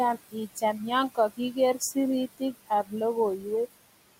ichame ya keger siritik ab logoiywek